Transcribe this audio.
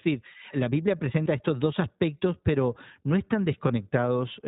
decir, la Biblia presenta estos dos aspectos, pero no están desconectados